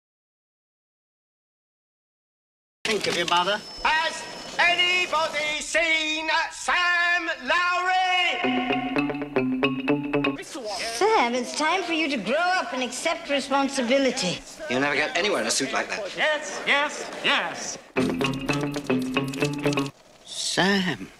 Think of your mother. Has anybody seen Sam Lowry? Sam, it's time for you to grow up and accept responsibility. You'll never get anywhere in a suit like that. Yes, yes, yes. Sam,